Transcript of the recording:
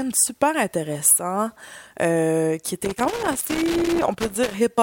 super intéressant euh, qui était quand même assez, on peut dire, hip-hop